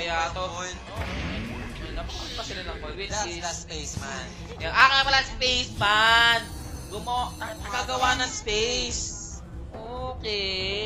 kaya to. Napunta sila ng call, which is... That's space man. Yung aking pala space man. Gumo... Nakagawa ng space. Okay.